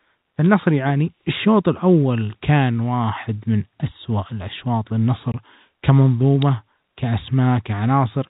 فالنصر يعاني الشوط الأول كان واحد من أسوأ الأشواط للنصر كمنظومة كأسماء كعناصر